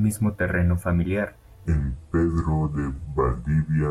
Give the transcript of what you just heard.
mismo terreno familiar en Pedro de Valdivia